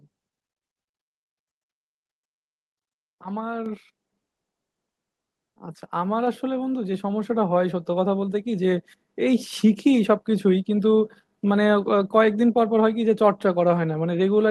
আমার আচ্ছা আমার আসলে বন্ধু যে সমস্যাটা হয় সত্য কথা বলতে কি যে এই শিখি সবকিছুই কিন্তু মানে আহ, কয়েকদিন পর পর হয় কি যে চর্চা করা হয় না মানে রেগুলারিটি